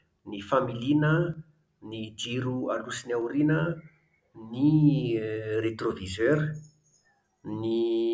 ny familiana an, ny jiro ao aloha sy aoriana an, ny euh retroviseur, ny